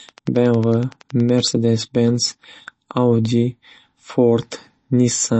BMW, Mercedes-Benz, Audi, Ford, Nissan,